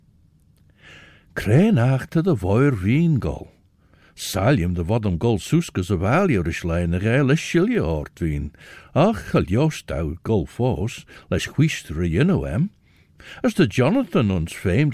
achter de voer wiengol. Saljum de vodum gol suske ze valiorisch de geile schilje ort wien. Ach, al jostau gol fos, les huist rejuno em as de Jonathan uns fame,